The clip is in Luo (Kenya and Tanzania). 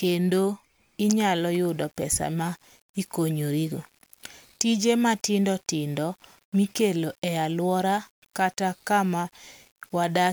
Kendo inyalo yudo pesa ma ikonyorigo. Tije matindo tindo mikelo e aluora kata kama wadakie